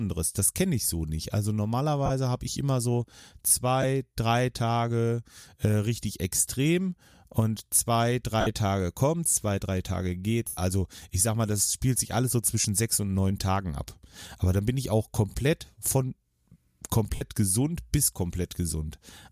Besonderes. Das kenne ich so nicht. Also normalerweise habe ich immer so zwei, drei Tage äh, richtig extrem und zwei, drei Tage kommt, zwei, drei Tage geht's. Also ich sag mal, das spielt sich alles so zwischen sechs und neun Tagen ab. Aber dann bin ich auch komplett von komplett gesund bis komplett gesund.